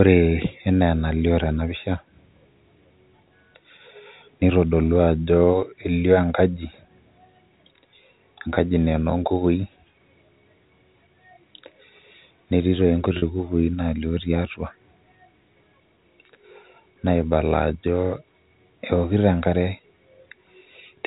Ore enaa enalio tena pisha nitodolua ajo elioo enkaji, enkaji naa enoo nkukui netii toi nkuti kukui naalioo tiatua naibala ajo eokito enkare